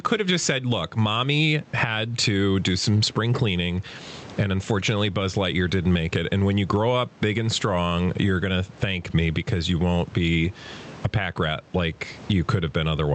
could have just said, look, mommy had to do some spring cleaning. And unfortunately, Buzz Lightyear didn't make it. And when you grow up big and strong, you're going to thank me because you won't be a pack rat like you could have been